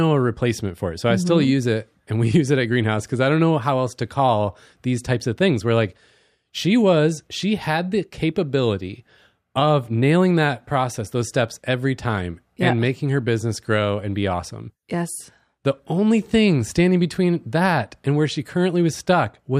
know a replacement for it. So I mm-hmm. still use it and we use it at Greenhouse because I don't know how else to call these types of things. Where like she was, she had the capability of nailing that process, those steps every time yeah. and making her business grow and be awesome. Yes. The only thing standing between that and where she currently was stuck was